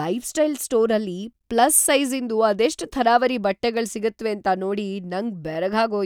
Lifestyle ಸ್ಟೋರಲ್ಲಿ plus ಸೈಜಿ಼ಂದು ಅದೆಷ್ಟ್‌ ಥರಾವರಿ ಬಟ್ಟೆಗಳ್ ಸಿಗತ್ವೇಂತ ನೋಡಿ ನಂಗ್ ಬೆರಗಾಗ್ಹೋಯ್ತು.